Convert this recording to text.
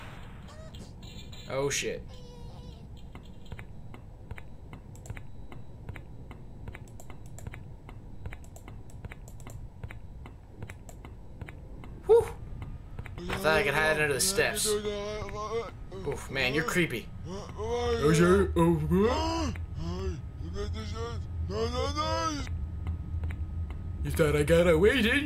Oh shit. thought I could hide under the steps. Oof, man, you're creepy. You thought I got away, didn't